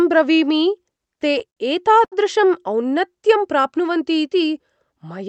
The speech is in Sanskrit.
ब्रवीमि, ते एतादृशम् औनत्यं प्राप्नुवन्तीति मया